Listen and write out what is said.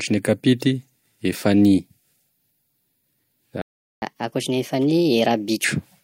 akoatrin'e kapity da e fany, da akoatrin'e fany e rabitro,